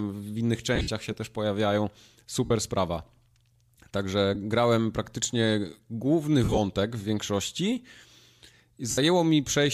w innych częściach się też pojawiają. Super sprawa. Także grałem praktycznie główny wątek w większości... I zajęło mi przejście